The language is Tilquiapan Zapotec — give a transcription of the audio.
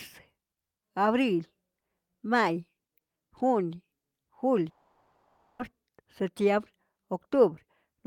abril, may, jun', jul', septiembr, octubr,